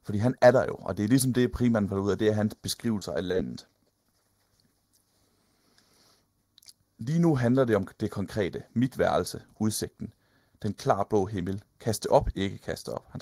Fordi han er der jo, og det er ligesom det, primært falder ud af, det er hans beskrivelser af landet. Lige nu handler det om det konkrete, mit værelse, udsigten. Den klar blå himmel. Kaste op, ikke kaste op. Han